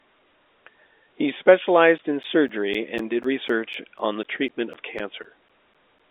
He specialised in surgery and did research on the treatment of cancer.